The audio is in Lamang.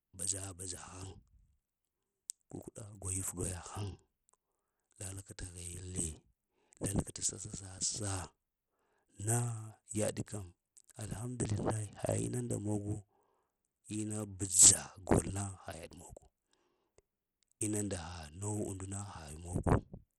badza badza haŋ, kukuɗa gwayaf gwayahaŋ, lala ke dahele, lalaaka t sasa sassa nah, yaɗ kəm alhamdulillah ha inu nda mogu. Ina bədza golna ha yuaɗ mogu, inu nda hga nogh und na ha yaɗ mogu,